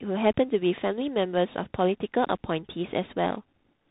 who happen to be family members of political appointees as well